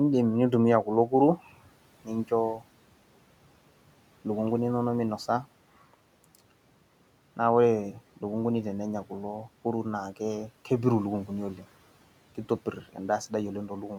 idim nintumia kulo kuru nincho ilukunguni inonok minosa, naa ore ilukunguni tenenya kulo kuru naa kepiru iluknguni oleng, amu ore kulo kuru kitopir edaa siai oleng too